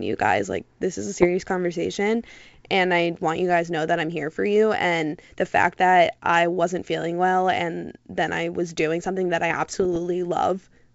to you guys. Like, this is a serious conversation, and I want you guys know that I'm here for you. And the fact that I wasn't feeling well and then I was doing something that I absolutely love